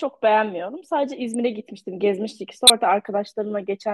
çok beğenmiyorum. Sadece İzmir'e gitmiştim, gezmiştik. Sonra da arkadaşlarımla geçen